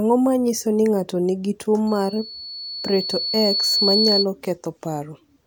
Ang’o ma nyiso ni ng’ato nigi tuwo mar Prieto X ma nyalo ketho paro?